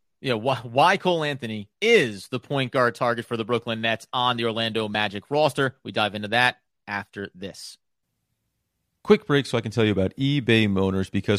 Yeah, why, why Cole Anthony is the point guard target for the Brooklyn Nets on the Orlando Magic roster. We dive into that after this. Quick break so I can tell you about eBay Motors because